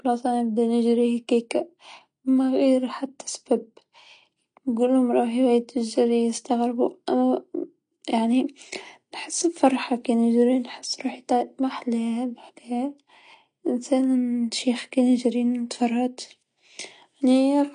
بلاصه نبدا نجري هاكيكا ما غير حتى سباب، نقولهم راهي هواية الجري يستغربو يعني نحس بفرحه كنجري نحس روحي طاير ما حلاها ما حلاها، حتر نشيخ كنجري نتفرج